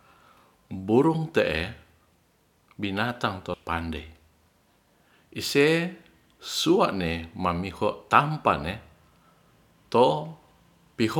Burung te'e binatang pande ise sua'ne mamiho tampa ne to pihoan